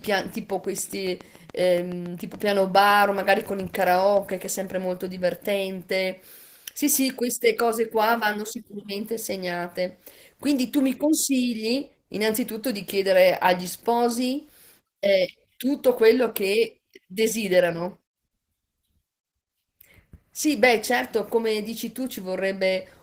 pian- tipo questi ehm, tipo piano bar, o magari con il karaoke che è sempre molto divertente. Sì, sì, queste cose qua vanno sicuramente segnate. Quindi tu mi consigli innanzitutto di chiedere agli sposi eh, tutto quello che desiderano. Sì, beh, certo, come dici tu, ci vorrebbe